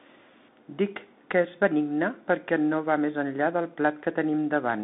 Dic que és benigna perquè no va més enllà del plat que tenim davant.